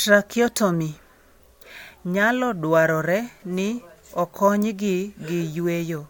Tracheotomy: Nyalo dwarore ni okonygi gi yweyo.